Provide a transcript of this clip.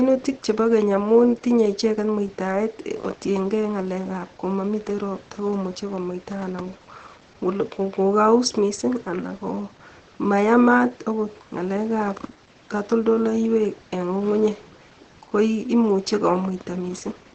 minutikab keny amun tinyee muitaet kotiengee ngalekab komomiten ropta komuche komuita anan kogous cs mising cs anan komayamat okot ngalekab kotondoileiwek en ngungunyek koimuche komuitaa cs mising cs